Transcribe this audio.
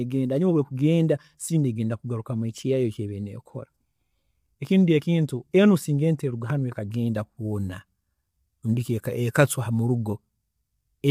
negenda hanyuma obu okugenda, enu neija kugarukamu kukora kiri eki ebaire nekora. Ekindi ekintu, enu singa ente eruga hanu ekagenda kwoona, rundi ki ekacwa murugo,